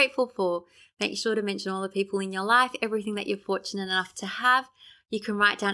grateful for. Make sure to mention all the people in your life, everything that you're fortunate enough to have. You can write down